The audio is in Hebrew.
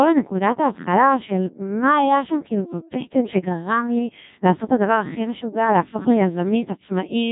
לנקודת ההתחלה של מה היה שם כאילו בבטן שגרם לי לעשות את הדבר הכי משוגע, להפוך ליזמית, עצמאית,